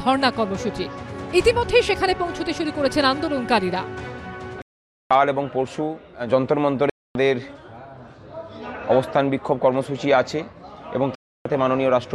ধর্ণা কর্মসূচি ইতিমধ্যেই সেখানে পৌঁছতে শুরু করেছেন আন্দোলনকারীরা আগামীকাল এবং পরশু মন্তরে আমাদের অবস্থান বিক্ষোভ কর্মসূচি আছে এবং সাথে মাননীয়